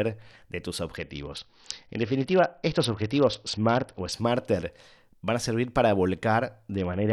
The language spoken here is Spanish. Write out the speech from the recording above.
de tus objetivos. En definitiva, estos objetivos smart o smarter van a servir para volcar de manera